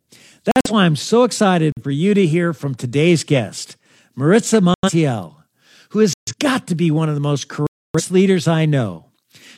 That's why I'm so excited for you to hear from today's guest, Maritza Montiel, who has got to be one of the most courageous leaders I know.